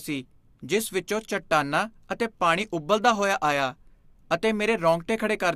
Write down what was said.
ਸੀ ਜਿਸ ਵਿੱਚੋਂ ਚਟਾਨਾਂ ਅਤੇ ਪਾਣੀ ਉਬਲਦਾ ਹੋਇਆ ਆਇਆ ਅਤੇ ਮੇਰੇ ਰੌਂਗਟੇ ਖੜ੍ਹੇ ਕਰ